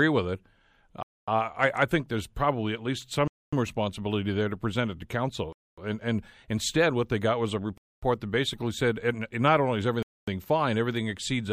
with it. Uh, I, I, think there's probably at least some responsibility there to present it to council. And, and instead, what they got was a report that basically said, and, and not only is everything fine, everything exceeds